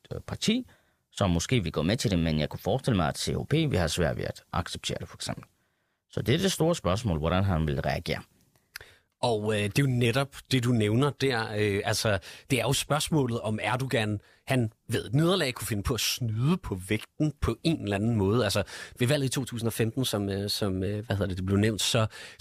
øh, parti, som måske vil gå med til det, men jeg kunne forestille mig, at COP vil have svært ved at acceptere det, for eksempel. Så det er det store spørgsmål, hvordan han vil reagere. Og øh, det er jo netop det, du nævner der. Øh, altså, det er jo spørgsmålet, om Erdogan, han ved et nederlag, kunne finde på at snyde på vægten på en eller anden måde. Altså, ved valget i 2015, som, øh, som øh, hvad hedder det, det blev nævnt, så,